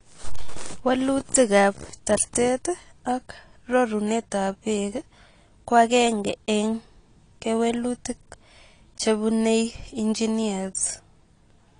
Walutikap tartet ak rorunetap peek ko agenge en kewelutik chepunee engineers